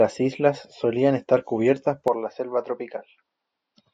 las islas solían estar cubiertas por la selva tropical.